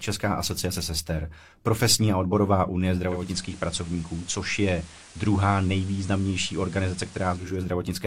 Česká asociace sester, Profesní a odborová unie zdravotnických pracovníků, což je druhá nejvýznamnější organizace, která združuje zdravotnické